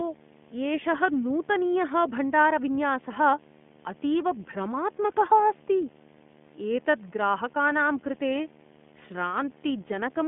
एषः नूतनीयः भण्डारविन्यासः अतीव भ्रमात्मकः अस्ति। एतत् ग्राहकानां कृते श्रान्तिजनकं